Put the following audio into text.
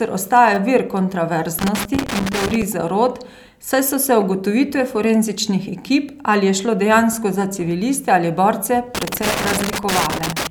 ostaja vir kontraverznosti in teorij zarot, saj so se ugotovitve forenzičnih ekip, ali je šlo dejansko za civiliste ali borce, precej razlikovale.